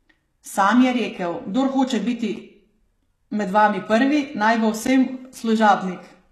Sam je rekel: 'Kdor hoče biti med vami prvi, naj bo vsem služabnik'.